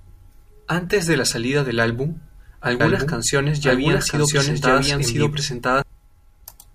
Antes de la salida del álbum, algunas canciones ya habían sido presentadas en vivo.